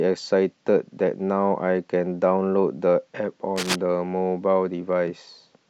excited that now I can download the App on the mobile devices